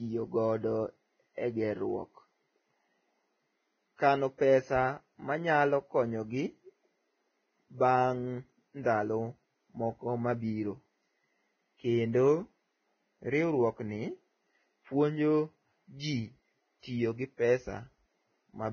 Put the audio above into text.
tiyogodo e gerruok. Kano pesa manyalo konyogi bang' ndalo moko mabiro. Kendo riwruok ni puonjo ji tiyo gi pesa